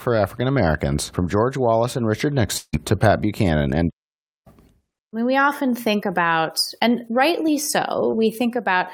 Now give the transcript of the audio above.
for African Americans from George Wallace and Richard Nixon to Pat Buchanan and I mean, we often think about, and rightly so, we think about